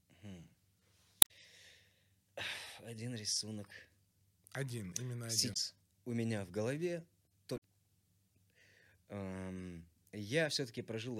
один рисунок. Один, именно один. Сейчас у меня в голове Эм, я все-таки прожил во